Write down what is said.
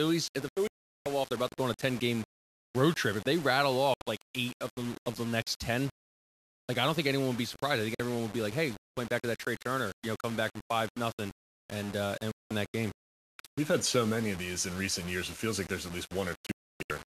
Phillies if the Phillies rattle off, they're about to go on a ten game road trip. If they rattle off like eight of the of the next ten, like I don't think anyone would be surprised. I think everyone would be like, "Hey, point back to that Trea Turner, you know, coming back from five nothing and uh and that game." We've had so many of these in recent years. It feels like there's at least one or two per year.